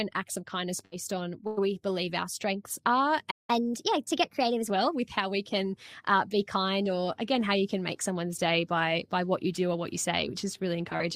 acts of kindness based on where we believe our strengths are. And yeah, to get creative as well with how we can uh, be kind or again, how you can make someone's day by, by what you do or what you say, which is really encouraging.